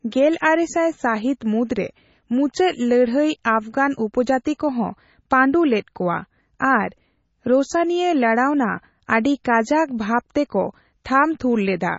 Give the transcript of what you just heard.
ᱜᱮᱞᱟᱨᱮᱥᱟᱭ ᱥᱟᱹᱦᱤᱛ ᱢᱩᱫᱽᱨᱮ ᱢᱩᱪᱟᱹᱫ ᱞᱟᱹᱲᱦᱟᱹᱭ ᱟᱯᱷᱜᱟᱱ ᱩᱯᱚᱡᱟᱹᱛᱤ ᱠᱚ ᱦᱚᱸ ᱯᱟᱸᱰᱩ ᱞᱮᱫ ᱠᱚᱣᱟ ᱟᱨ ᱨᱳᱥᱟᱱᱤᱭᱟ ᱞᱟᱲᱟᱣᱱᱟ ᱟᱰᱤ ᱠᱟᱡᱟᱠ ᱵᱷᱟᱵᱽᱛᱮ ᱠᱚ ᱛᱷᱟᱢ ᱛᱷᱩᱨ ᱞᱮᱫᱟ